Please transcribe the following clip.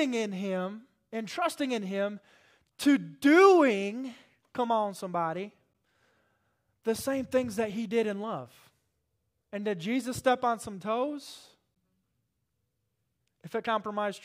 in Him and trusting in Him to doing, come on, somebody, the same things that He did in love. And did Jesus step on some toes? If it compromised